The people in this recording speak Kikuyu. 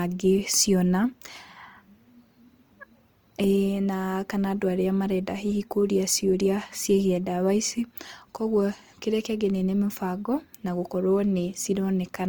mangĩciona, ĩĩ, na kana andũ arĩa marenda hihi kũria ciũria ciĩgiĩ ndawa ici, koguo kĩrĩa kĩangenia nĩ mũbango na gũkorwo nĩ cironekana